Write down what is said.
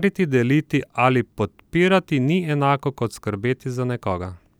deliti ali podpirati ni enako kot skrbeti za nekoga.